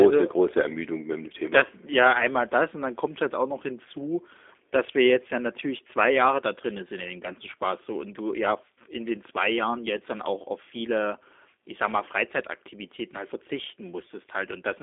große, also, große Ermüdung mit dem Thema. Das, ja, einmal das und dann kommt halt auch noch hinzu, dass wir jetzt ja natürlich zwei Jahre da drin sind in dem ganzen Spaß so und du ja in den zwei Jahren jetzt dann auch auf viele, ich sag mal, Freizeitaktivitäten halt verzichten musstest halt und das